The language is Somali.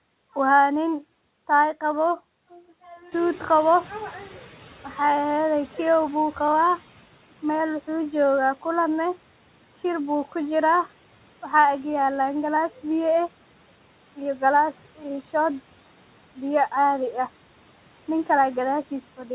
Waa nin tie qabo, suud qabo wahey ehedhe kiyoow buu qaba meel wuxu jogaa kulan eh shir bu kijira waxa ag yelan galas biya ah iyo shood adhi oo biya ah, nin kale ayaa gadhashisa faadiya